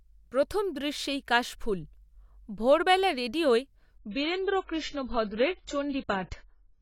প্রথম দৃশ্যেই কাশফুল, ভোরবেলা রেডিওয়, বীরেন্দ্রকৃষ্ণ ভদ্রের চণ্ডীপাঠ